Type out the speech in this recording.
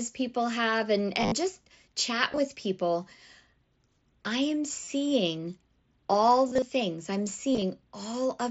people have and, and just chat with people, I am seeing all the things. I'm seeing all of